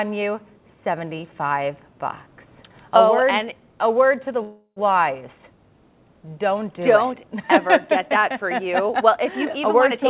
you 75 bucks. A oh, word, and a word to the wise. Don't do Don't it. ever get that for you. Well, if you even want to take